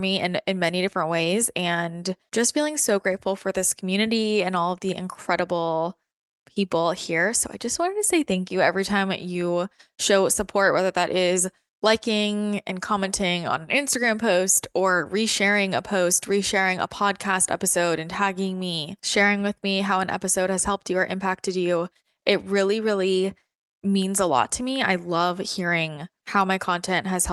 me in, in many different ways. And just feeling so grateful for this community and all of the incredible people here. So I just wanted to say thank you every time you show support, whether that is liking and commenting on an Instagram post or resharing a post, resharing a podcast episode and tagging me, sharing with me how an episode has helped you or impacted you. It really, really means a lot to me. I love hearing how my content has